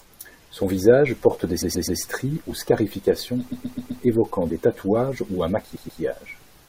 Son visage porte des stries ou scarifications évoquant des tatouages ou un maquillage.